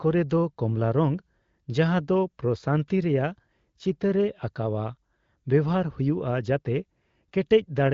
ᱠᱚᱨᱮ ᱫᱚ, ᱠᱚᱢᱚᱞᱟ ᱨᱚᱝ ᱡᱟᱦᱟᱸ ᱫᱚ ᱯᱨᱚᱥᱟᱱᱛᱤ ᱨᱮᱭᱟᱜ ᱪᱤᱛᱟᱹᱨᱮ ᱟᱸᱠᱟᱣᱟ, ᱵᱮᱣᱦᱟᱨ ᱦᱩᱭᱩᱜᱼᱟ ᱡᱟᱛᱮ ᱠᱮᱴᱮᱡ ᱫᱟᱲᱮ